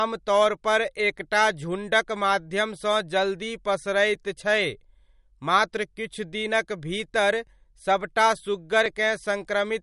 आमतौर पर एकटा झुण्डक माध्यमसँ जल्दी पसरैत छै, मात्र किछु दिनक भीतर सबटा सुग्गरकेँ संक्रमित